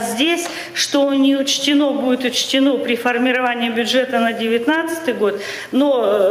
здесь, что не учтено, будет учтено при формировании бюджета на 2019 год, будет. Но